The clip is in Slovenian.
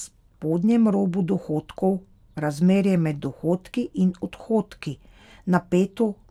spodnjem robu dohodkov, razmerje med dohodki in odhodki napeto